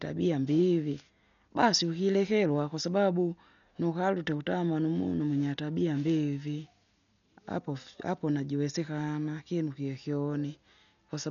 mbivi, basi ukilekerwa kwasaba mikalute kutama numunu mwinyatabia tabia mbivi, apo fi apo najiwesekana kinu kyokyoni.